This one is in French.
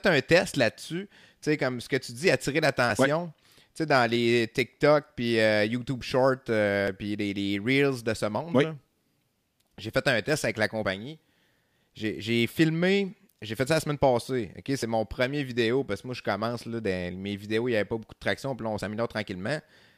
un test là-dessus. Tu sais, comme ce que tu dis, attirer l'attention tu dans les TikTok, puis euh, YouTube Short, euh, puis les, Reels de ce monde, j'ai fait un test avec la compagnie. J'ai filmé, j'ai fait ça la semaine passée. ok C'est mon premier vidéo, parce que moi, je commence, là, mes vidéos, il n'y avait pas beaucoup de traction, puis là, on s'améliore tranquillement.